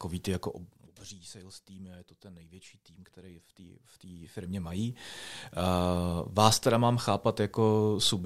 takový ty jako obří sales tým, je to ten největší tým, který v té v tý firmě mají. Uh, vás teda mám chápat jako subjekt,